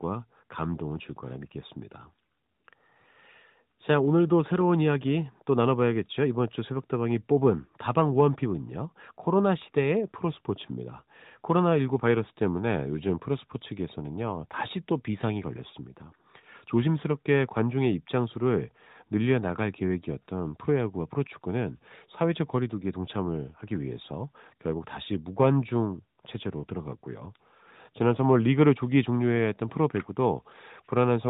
감동을 줄 거라 믿겠습니다. 자, 오늘도 새로운 이야기 또 나눠봐야겠죠. 이번 주 새벽다방이 뽑은 다방 원피브는요 코로나 시대의 프로스포츠입니다. 코로나19 바이러스 때문에 요즘 프로스포츠계에서는요. 다시 또 비상이 걸렸습니다. 조심스럽게 관중의 입장 수를 늘려 나갈 계획이었던 프로야구와 프로축구는 사회적 거리두기에 동참을 하기 위해서 결국 다시 무관중 체제로 들어갔고요. 지난 3월 리그를 조기 종료 했던 프로배구도 불안한